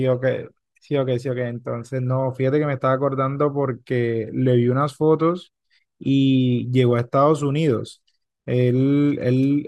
ok, sí, ok, sí, ok. Entonces, no, fíjate que me estaba acordando porque le vi unas fotos y llegó a Estados Unidos. Él, él,